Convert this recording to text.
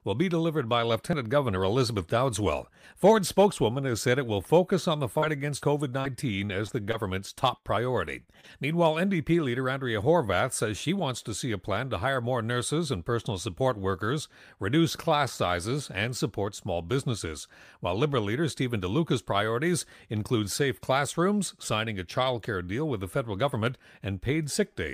will be delivered by Lieutenant Governor Elizabeth Dowdeswell. Ford's spokeswoman has said it will focus on the fight against COVID 19 as the government's top priority. Meanwhile, NDP leader Andrea Horwath says she wants to see a plan to hire more nurses and personal support workers, reduce class sizes, and support small businesses. While Liberal leader Steven Del Duca's priorities include safe classrooms, signing a child care deal with the federal government, and paid sick